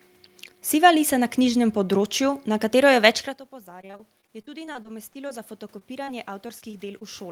Siva lisa na knjižnem področju, na katero je večkrat opozarjal, je tudi nadomestilo za fotokopiranje avtorskih del v šolah.